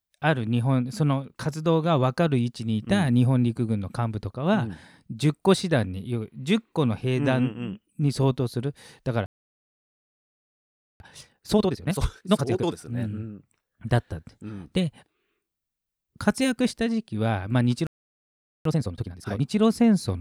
ある日本その活動が分かる位置にいた日本陸軍の幹部とかは、うん、10個師団に10個の兵団に相当する、うんうん、だから相当ですよねの活躍相当ですね、うん、だったって、うん、で活躍した時期は、まあ、日露戦争の時なんですけど、はい、日露戦争の